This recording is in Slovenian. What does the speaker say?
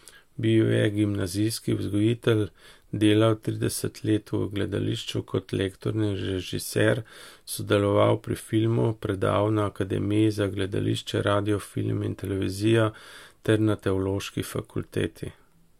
Bil je gimnazijski vzgojitelj, delal trideset let v gledališču kot lektor in režiser, sodeloval pri filmu, predaval na Akademiji za gledališče, radio film in televizijo ter na Teološki fakulteti.